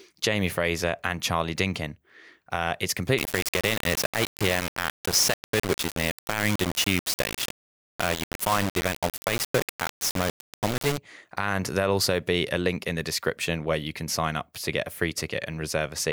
Jamie Fraser, and Charlie Dinkin. Uh, it's completely free to get in, and it's at 8 p.m. at the Sekforde, which is near Farringdon Tube Station. Uh, you can find the event on Facebook at Smoke Comedy, and there'll also be a link in the description where you can sign up to get a free ticket and reserve a seat.